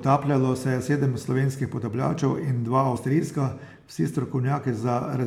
Potapljalo se je sedem slovenskih potapljačev in dva avstrijska, vsi strokovnjaki za